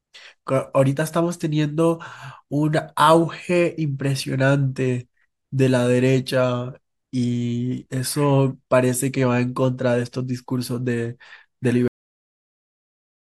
co- Ahorita estamos teniendo un auge impresionante de la derecha y eso parece que va en contra de estos discursos de, de